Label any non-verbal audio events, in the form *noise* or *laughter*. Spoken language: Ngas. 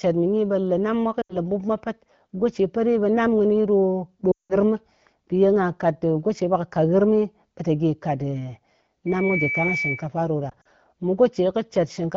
cèt mɨ nyi, ɓe lè nam mwa, kɨnyi lè ɓub mwa pet. Go ce pet ɗi, ɓe nam kɨni ɗo nghɨrmɨ. Ɓa nga kat, go ce ɓe kɨ ka nghɨrmɨ, ɓe tè gyì kat *hesitation* nam ko gyɨ kang kɨ shingkafa ɗo ɗa. Mɨ go ce kɨ cèt shɨngkafa